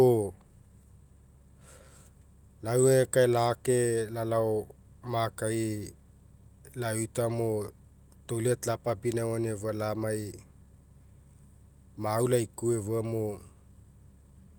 puamo lauegekae lake lalao makai laoita mo toilet lapapinaugainamo lamai mau laikua efua mo